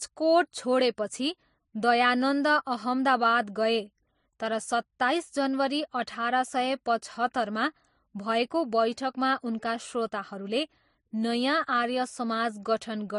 राजकोट छोडेपछि दयानन्द अहमदाबाद गए, तर सत्ताइस जनवरी अठार सय पचहत्तरमा भएको बैठकमा उनका श्रोताहरूले नयाँ आर्य समाज गठन